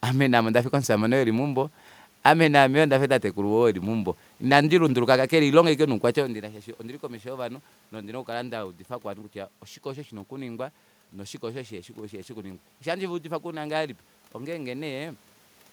ame naame ondafa ashike omushamane oo eli meumbo ame naameyo ondafa ashike tatekulu woye oo eli meumbo ina ndilunduluka kakele oilonga ashike noukwatya oundina shaashi ondili komesho yovanhu nondina okukala ndaudifako ovanhu kutya oshike osho shina okuningwa noshike oosho shihefi okuningwa sha ohandi vaudifako ouna ngahelipi ongeenge nee